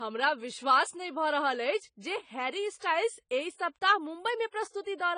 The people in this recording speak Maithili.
हमरा विश्वास नहि भऽ रहल अछि जे हैरी स्टाइल्स एहि सप्ताह मुम्बईमे प्रस्तुति दऽ